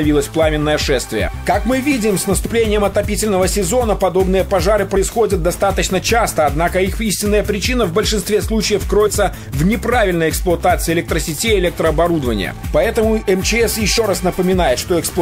пламенное шествие. Как мы видим, с наступлением отопительного сезона подобные пожары происходят достаточно часто, однако их истинная причина в большинстве случаев кроется в неправильной эксплуатации электросетей и электрооборудования. Поэтому МЧС еще раз напоминает, что